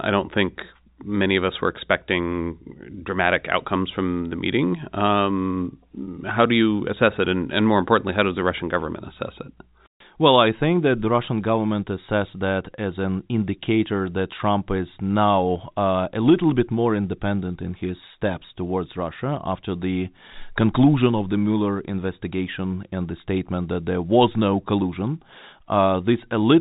I don't think many of us were expecting dramatic outcomes from the meeting. Um, how do you assess it? And, and more importantly, how does the Russian government assess it? Well, I think that the Russian government assesses that as an indicator that Trump is now uh, a little bit more independent in his steps towards Russia after the conclusion of the Mueller investigation and the statement that there was no collusion. Uh, this a little